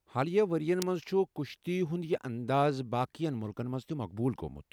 حالٕے ؤرۍ یَن منٛز چھُ کُشتی ہُنٛد یہِ انٛدازِ باقِٮ۪ن مُلکَن منٛز تہِ مقبوٗل گوٚومُت۔